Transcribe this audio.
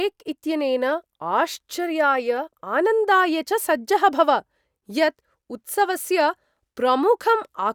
cake इत्यनेन आश्चर्याय, आनन्दाय च सज्जः भव, यत् उत्सवस्य प्रमुखं